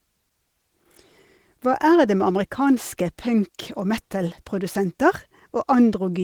Hva er det med amerikanske punk- og metalprodusenter og androgyne